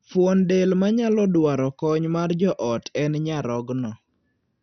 Fuon del ma nyalo dwaro kony mar joot en nyarogno.